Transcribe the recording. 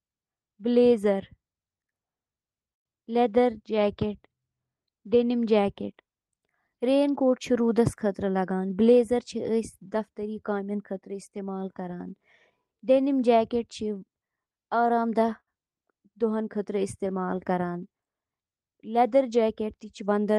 أنٛدرِمِس حصہٕ پٮ۪ٹھ گرمی ہٹاونہٕ خٲطرٕ ریفریجرنٹُک بند نظام استعمال کٔرِتھ کٲم کران، یُس کھٮ۪ن